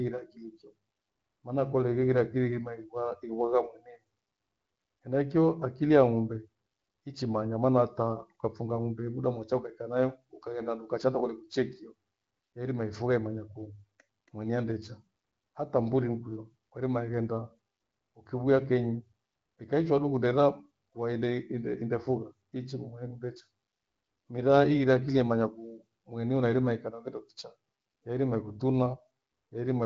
kighire akilicho, maana kole igheghire akili igheirima igwa vyagha mweneyo. Henachaicho akili ya ng'ombe ichimanya maana ataa ukaphunga ng'ombe muda mwecha ukaikaanayo ukaghenda handu hata kole kuchie kio yairima ifugha imanyaku mweni andecha. Hata mburi nikwiyo kwairima ighenda ukivia kenyi ikaichwa du kunderera bwanga indefunga iichi kumweni kundecha. Mira iriye akili amanya kumweni unairima kindo kicha, yairima kindo kutuma, yairima